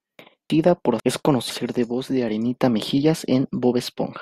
Es conocida por hacer de voz de Arenita Mejillas en "Bob Esponja".